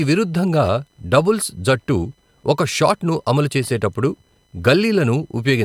విరుద్ధంగా, డబుల్స్ జట్టు ఒక షాట్ను అమలు చేసేటప్పుడు గల్లీలను ఉపయోగించదు.